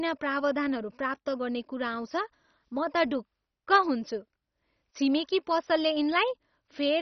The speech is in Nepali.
प्रावधानहरू प्राप्त गर्ने कुरा आउँछ, म त ढुक्क हुन्छु। छिमेकी पसलले यिनलाई फेेर